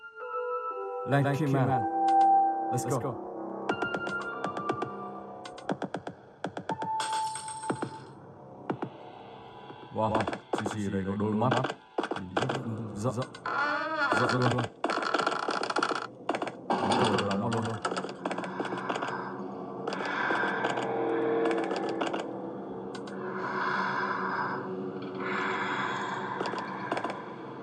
Like Man Let's go Wow, chị chỉ ở đây có đôi mắt Nhìn rất là không giận Giận luôn Cửa nó đóng vào luôn